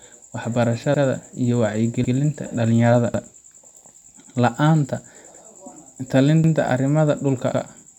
waxbarashada, iyo wacyigelinta dhalinyarada ,La talinta arrimaha dhulka,